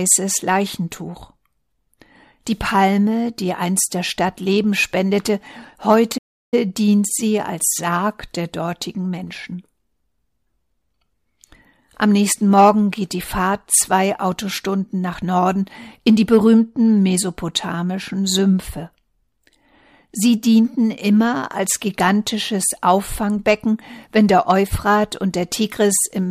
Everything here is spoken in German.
weißes Leichentuch. Die Palme, die einst der Stadt Leben spendete, heute dient sie als Sarg der dortigen Menschen. Am nächsten Morgen geht die Fahrt zwei Autostunden nach Norden in die berühmten mesopotamischen Sümpfe. Sie dienten immer als gigantisches Auffangbecken, wenn der Euphrat und der Tigris im